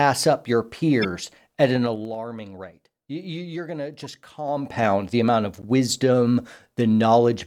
pass up your peers at an alarming rate. You, you're going to just compound the amount of wisdom, the knowledge